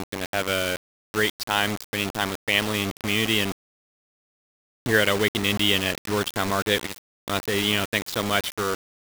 going to have a great time spending time with family and community. And here at Awaken Indy and at Georgetown Market, we just want to say, you know, thanks so much for